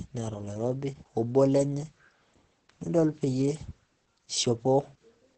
neeta oloirobi obo lenye, nidol peyie ishopo